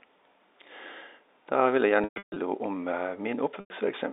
Da vil jeg gjerne fortelle om min oppvekst, for